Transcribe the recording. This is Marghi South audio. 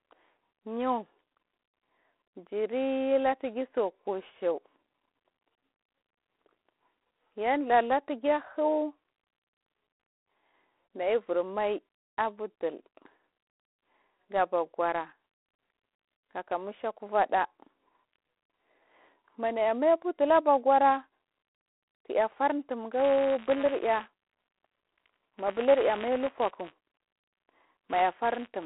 Niew jirlatudi tsukushu yanda wu kuya huhu miyibur mai aku ɗul gaba gwora kaka musha kulba ɗa manama maivudil abagwora ki aya fa in tumghu bulu way mabul uiya maibu fua mayafar untun